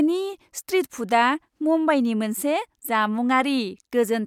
बेनि स्ट्रिट फुडआ मुम्बाइनि मोनसे जामुङारि गोजोनथाव